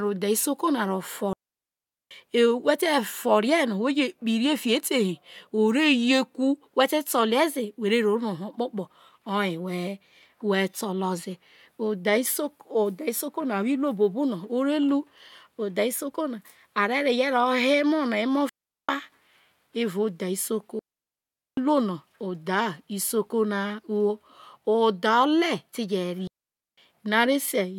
buobu no o re ru otha isoko na a re reho ho̱ emo na emo̱ eva otha isoko otha ole̱ te je rie oyeho